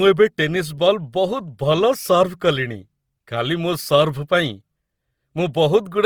ଏବେ tennis ball ବହୁତ ଭଲ ସର୍ଭ କଲିଣି । ଖାଲି ମୋ ସର୍ଭ ପାଇଁ, ମୁଁ ବହୁତଗୁଡ଼ାଏ